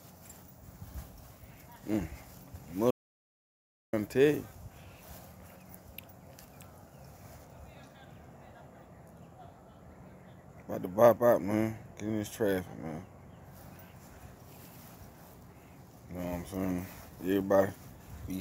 Mm. trying to tell you. About to bop out, man. Get in this traffic, man. You know what I'm saying? Everybody, be